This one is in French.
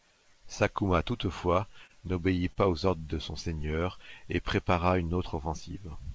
Sakuma, toutefois, n’obéit pas aux ordres de son seigneur, et prépara une autre offensive.